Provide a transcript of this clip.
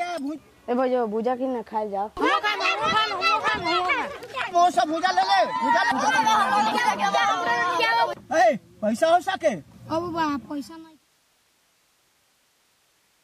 के भूज ए भोजो भूजा की ना खाए जाओ हम खा ले हम खा ले हम खा ले वो सब भूजा ले ले भूजा ले ए पैसा हो सके अब बा पैसा नहीं के खियावा ना माई से ले लिया पैसा